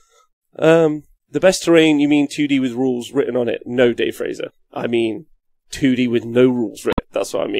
Um, the best terrain, you mean 2D with rules written on it? No, Dave Fraser. I mean 2D with no rules written it. That's what I